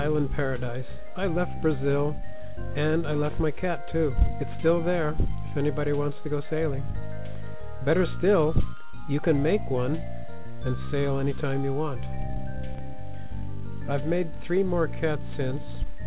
island paradise, I left Brazil and I left my cat too. It's still there if anybody wants to go sailing. Better still, you can make one and sail anytime you want. I've made three more cats since,